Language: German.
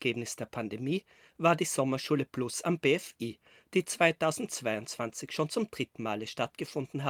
Ergebnis der Pandemie war die Sommerschule Plus am BFI, die 2022 schon zum dritten Male stattgefunden